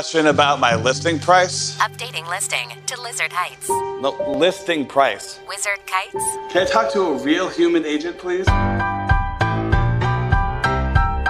question about my listing price. Updating listing to Lizard Heights. No, listing price. Wizard Kites. Can I talk to a real human agent, please?